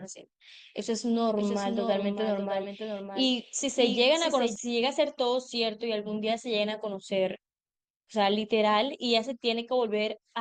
Eso es normal, totalmente normal. Y si se llegan a conocer, si llega a ser todo cierto y algún día se llegan a conocer, o sea, literal, y ella se tiene que volver